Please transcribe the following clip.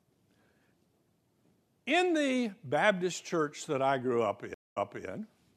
In the Baptist church that I grew up in,